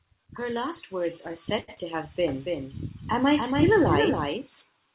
Her last words are said to have been Am I still alive?